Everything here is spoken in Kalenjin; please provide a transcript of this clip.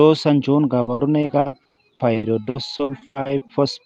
Tos achon kabarunaik ab Pyridoxal 5' phosphate